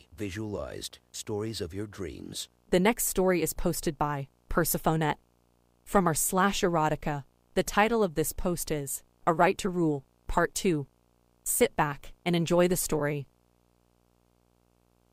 visualized stories of your dreams. The next story is posted by Persephonet. From our slash erotica, the title of this post is A Right to Rule, Part 2. Sit back and enjoy the story.